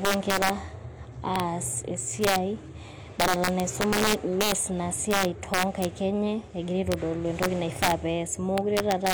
inkera aas esiai badala naisuma, nees ina siai too nkaik eny'e egira aitodolu entoki naifaa pees, meekure taa